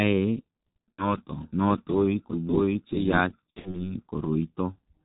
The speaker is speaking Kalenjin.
Ae noto kotoi tuguk che yach chemi koroito.